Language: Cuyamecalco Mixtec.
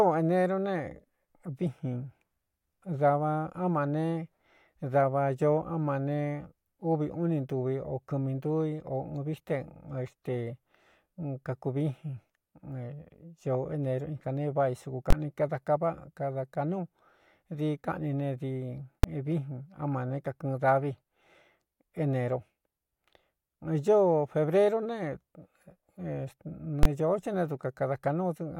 eneru ne vijin dava á ma ne dava ñoo á ma ne úvi ú ni ntuvi o kɨmi ntuu i o ɨ viíté éxte kakuviin ñoo eneru in kān neé váꞌā i suku kaꞌni kada kaváꞌ kada kānúu dii káꞌni ne dii víin á ma né kakɨɨn daví eneru ñoo febreru nenɨɨ ñōó thé ne duka kada kaꞌnúu d